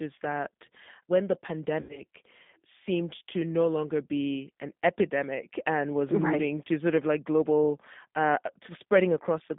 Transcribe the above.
is that when the pandemic seemed to no longer be an epidemic and was moving right. to sort of like global, uh, spreading across the